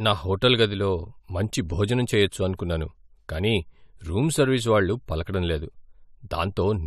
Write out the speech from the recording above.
నా హోటల్ గదిలో మంచి భోజనం చెయ్యొచ్చు అనుకున్నాను, కానీ రూమ్ సర్వీస్ వాళ్ళు పలకడం లేదు, దాంతో